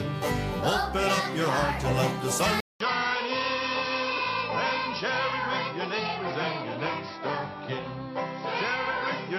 Open up your heart to let the sunshine in, and share it with your neighbors and your next of kin